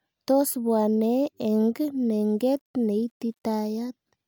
Tos bwanee eng nenget neititayat?